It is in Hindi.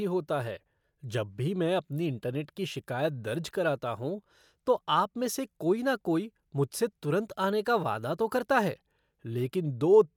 होता है, जब भी मैं अपनी इंटरनेट की शिकायत दर्ज कराता हूँ, तो आप में से कोई ना कोई मुझसे तुरंत आने का वादा तो करता है, लेकिन दो